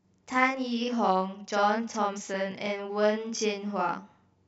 Tan Yee Hong John Thomson and Wen Jinhua